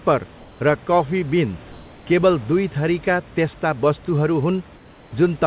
paper र coffee beans केवल दुइथरीका त्यस्ता वस्तुहरू हुन्, जुन